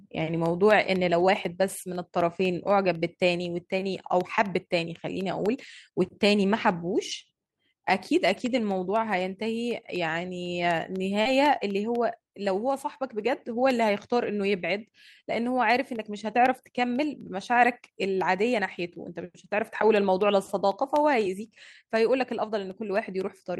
يعني موضوع إن لو واحد بس من الطرفين أعجب بالتاني والتاني أو حب التاني خليني أقول والتاني ما حبوش اكيد اكيد الموضوع هينتهي يعني نهاية اللي هو لو هو صاحبك بجد هو اللي هيختار انه يبعد لان هو عارف انك مش هتعرف تكمل بمشاعرك العادية ناحيته انت مش هتعرف تحول الموضوع لصداقة فهو هيأذيك فيقول لك الافضل ان كل واحد يروح في طريقه